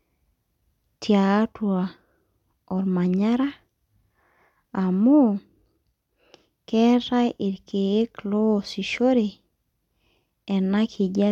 tiatua ormanyara amu keetai irkeek oosishoreki ena kijiape